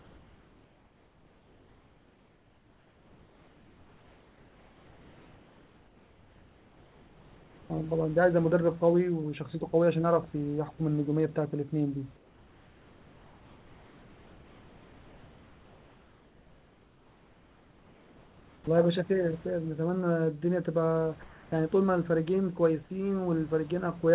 أنا طبعا ده عايز مدرب قوي وشخصيته قوية عشان يعرف يحكم النجومية بتاعت الاثنين دي والله يا باشا خير خير نتمنى الدنيا تبقى يعني طول ما الفريقين كويسين والفريقين أقوياء